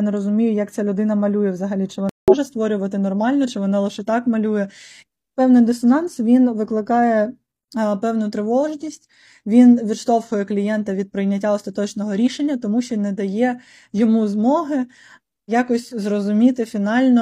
не розумію, як ця людина малює взагалі. Чи вона може створювати нормально, чи вона лише так малює. Певний дисонанс він викликає. Певну тривожність він відштовхує клієнта від прийняття остаточного рішення, тому що не дає йому змоги якось зрозуміти фінально